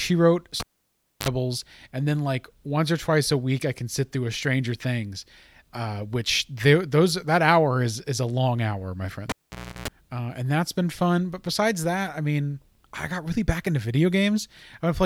She Wrote, Star Rebels, and then like once or twice a week I can sit through a Stranger Things, uh, which those that hour is is a long hour, my friends, uh, and that's been fun. But besides that, I mean, I got really back into video games. I've been playing